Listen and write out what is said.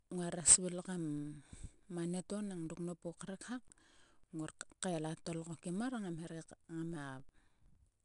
ngar svilkam. ma nieto nang dok nop o krek hak. Ngor kael a tol ko kim mar. Ngam her gia ngama.